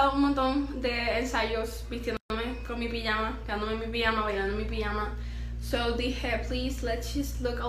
un montón de ensayos vistiéndome con mi pijama, quedándome en mi pijama, bailando en mi pijama. So dije, please, let's just look a